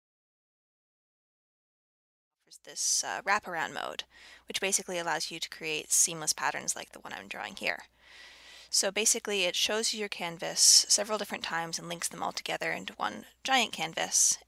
and the reason I ended up downloading it, is that it offers this uh, wraparound mode, which basically allows you to create seamless patterns like the one I'm drawing here. So basically it shows you your canvas several different times and links them all together into one giant canvas,